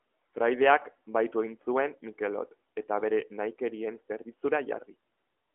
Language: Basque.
Fraideak bahitu egin zuen Mikelot, eta bere nahikerien zerbitzura jarri.